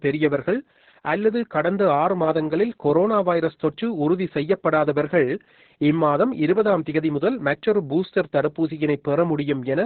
பெரியவர்கள் அல்லது கடந்த ஆறு மாதங்களில் கொரோனா வைரஸ் தொற்று உறுதி செய்யப்படாதவர்கள் இம்மாதம் இருபதாம் தேதி முதல் மற்றொரு பூஸ்டர் தடுப்பூசியினை பெற முடியும் என